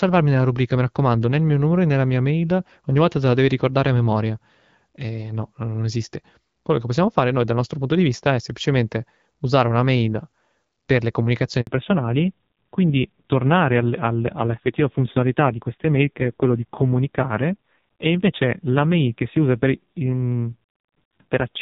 salvarmi nella rubrica, mi raccomando, nel mio numero e nella mia mail, ogni volta te la devi ricordare a memoria. E no, non esiste. Quello che possiamo fare noi dal nostro punto di vista è semplicemente usare una mail per le comunicazioni personali, quindi tornare al, al, all'effettiva funzionalità di queste mail che è quello di comunicare e invece la mail che si usa per, in, per